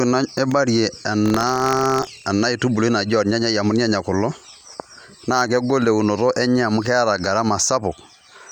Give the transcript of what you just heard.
naibarie ena enaa aitubuui naji ornyanyai amu irnyanya kulo, naa kegol eunoto enye amu keeta gharama sapuk.